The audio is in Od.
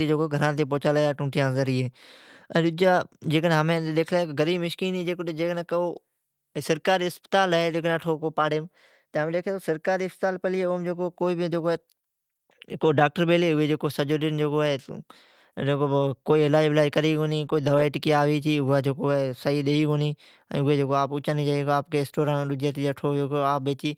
ی کری این گھگرین تائین پوچالی جا ٹونٹیان جی ذرعی ،ڈجی سرکاری اسپتال ھی اٹھو ڈاکٹر تو بیلی ھوی پر سویا ڈجیا کو نی ھڑی اوی سجو ڈن فون ڈجی ھلائی پلی پر کان دواایا ڈجیا ڈئی کونی ، جکو دوایا ڈجیا آپ اچانی جائی چھی